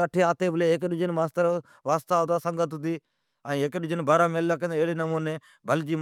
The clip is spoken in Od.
اٹھی آتی پلی ھیکی ڈجیس واستا ھتا، ماستران ڈجان کیلی، بابی